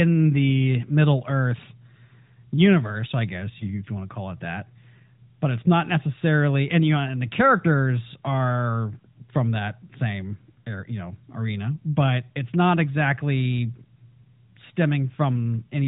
in the Middle Earth universe, I guess, if you want to call it that. But it's not necessarily, and you know, and the characters are from that same, er, you know, arena. But it's not exactly stemming from any